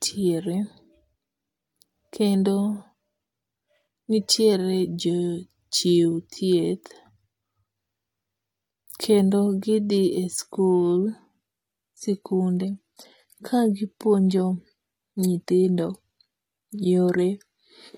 nitiere kendo nitiere jochiw thieth kendo gidhi e sikul sikunde kagipuonjo nyithindo yore